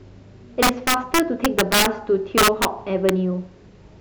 it is faster to take the bus to Teow Hock Avenue